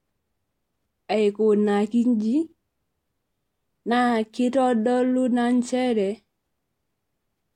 aikunaki inji naa kitodolu ina nchere